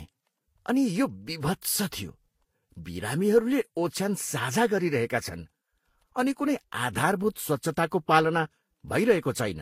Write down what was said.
अनि यो बीभत्स थियो। बिरामीहरूले ओछ्यान साझा गरिरहेका छन् अनि कुनै आधारभूत स्वच्छताको पालना भइरहेको छैन।